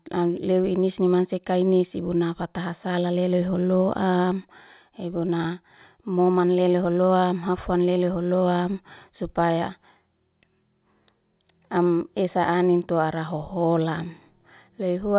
amleu inis mansia kaini si buna fata waha sala lelu holo'am ibuna moman lelo holoam hafwan lelo holo ham supaya ama esa anin tu ara hoholan, loy